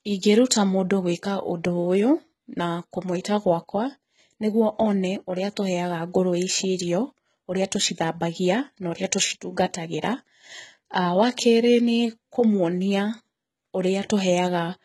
Ingĩruta mũndũ kũruta ũndũ ũyũ na kũmũĩta gwakwa nĩ guo oone ũrĩa tũheaga ngũrũwe ici irio, ũrĩa tũcithambagia, na ũrĩa tũcitungatagira. Wa kerĩ nĩ kũmuonia ũrĩa tũheaga